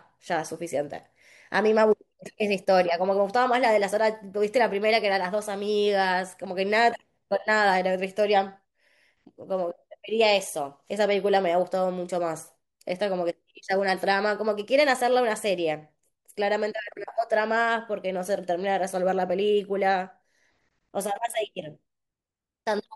ya, suficiente. A mí me aburre esa historia, como que me gustaba más la de las horas, viste la primera que eran las dos amigas, como que nada, con nada, era otra historia. Como que prefería eso. Esa película me ha gustado mucho más. Esta como que es una trama, como que quieren hacerla una serie. Claramente habrá una otra más porque no se termina de resolver la película. O sea, va a seguir. Tanto